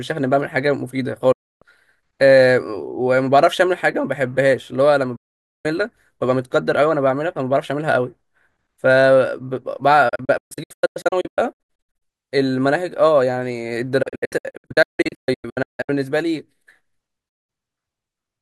شايف اني بعمل حاجه مفيده خالص أه وما بعرفش اعمل حاجه ما بحبهاش اللي هو لما ممله ببقى متقدر قوي وانا بعملها فما بعرفش اعملها قوي ف ب- ب- بس جيت في ثالثه ثانوي بقى المناهج اه يعني الدر... الإت- كنت عايز تقولي ايه طيب انا بالنسبه لي